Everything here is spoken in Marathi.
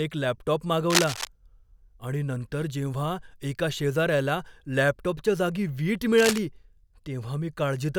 एक लॅपटॉप मागवला आणि नंतर जेव्हा एका शेजाऱ्याला लॅपटॉपच्या जागी वीट मिळाली तेव्हा मी काळजीतच